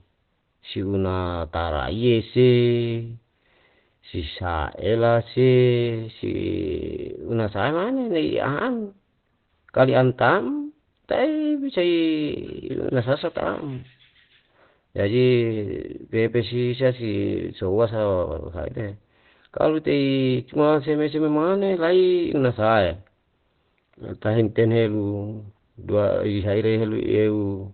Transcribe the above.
si una taraiye se, si saela se, si una sahae mane lai i an, kalu an tam taei bisai nasa hasa tam. Jaji pepesi isa si souwa sao haire, kalu tei cuma seme seme mane lai una sahae? Na tae himten helu, duai saire helu i eu